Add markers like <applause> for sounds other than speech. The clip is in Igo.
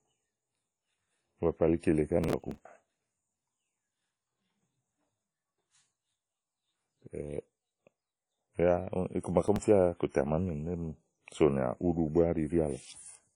ówó ba kpalí kile ká ni lɔ̀ku <hesitation> yá iku maké ɔmi fía sònìà úɖu úɖì à màá mi nɔ̀ɔémì tè ɖíàlɔ.